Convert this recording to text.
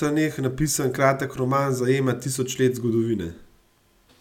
straneh napisan kratek roman zajema tisoč let zgodovine.